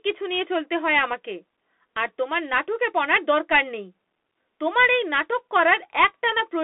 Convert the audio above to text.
কিছু নিয়ে চলতে হয় আমাকে, আর তোমার নাটুকেপনার দরকার নেই। তোমার এই নাটক করার একটানা